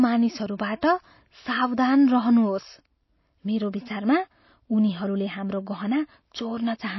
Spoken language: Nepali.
मानिसहरूबाट सावधान रहनुहोस्। मेरो विचारमा उनीहरूले हाम्रो गहना चोर्न